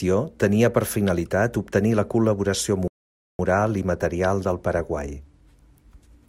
tenia per finalitat obtenir la col·laboració moral i material del Paraguai.